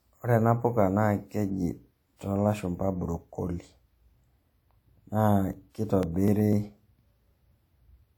Ore ena puka naa keji toolashumba bruccoli naa kitobiri